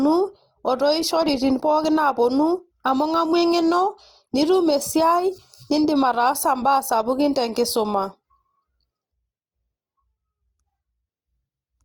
,otooishoritin pookin naapuonu amu ingamu engeno ,nitum esiai ,nindim ataasa mbaa sapukin te enkisuma .